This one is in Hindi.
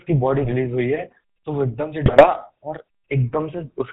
उसकी बॉडी रिलीज हुई है तो वो एकदम से डरा और एकदम से उसके